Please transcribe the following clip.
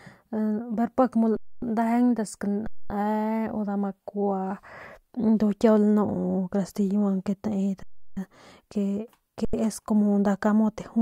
ver pik nda landejeng skane u nda makua ndu kiau lanu nda stikiuang ke tedat ke es nda camote